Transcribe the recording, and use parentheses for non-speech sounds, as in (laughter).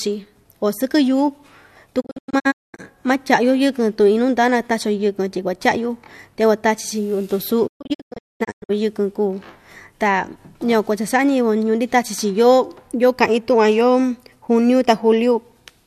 o sɨkɨ yuu tukuñu ma matya'yu yɨkɨn tu iin nu ndaa na tachio yɨkɨn tyi kuatya'yun ta yukuan tachi‑chi yu'u (noise) ndusu'lu yɨkɨn tyi na'nu yɨkɨn kuu ta yukuan ku cha‑sa'a ñɨvɨ ñuu‑ndi tachi‑chi yoo yoo ka'in tu'un van yoo juniu ta juliu